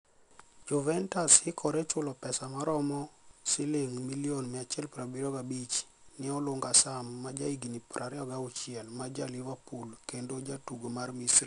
Juvenitus hikorechulo pesa maromo silinig ' milioni 175 ni e Oluniga Saam, ma jahiginii 26 ma ja Liverpool kenido jatugo mar Misri.